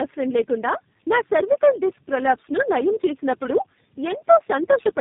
అవసరం లేకుండా నా సెర్వికల్ డిస్క్ ప్రోలాప్స్ను నయం చేసినప్పుడు ఎంతో సంతోషపడ్డాను.